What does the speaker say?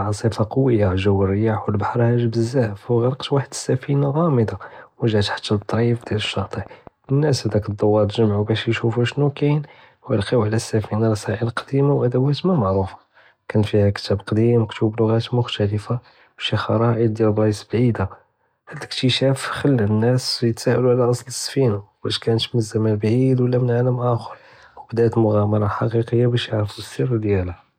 אלעאצבא קווי'ה ג'ו ריה ואלבהר האייג בזאף וגרקת וחד אספינה גאמדה וגת תחת אלטריף דיאל אשאטא', אלנאס פדהאק דואר תאג'מעו בש ישופו שנו קאין, לקאו עלא אספינה קדימה ומעורפה, קאן פי'ה כתאב קדيم מכתוב בלוגאת מוכתליפה, ושי חרטאף דיאל בלעיס בעידה, הד לאקטישאפ חלה אלנאס יתסאילו עלא אסל אספינה ואש קנת מן זמן בעיד ולא מן עלם אחר, ובדאת אלמג'אמרה אלחאקיקיה בש יערפו אלסיר דיאל'ה.